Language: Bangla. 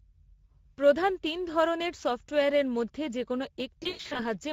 প্রধান তিন ধরণের সফট্ওয়্যারের মধ্যে যে কোনো একটির সাহায্যে